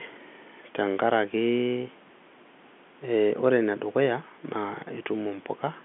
tenkaraki; ore enedukuya naa itum imbuka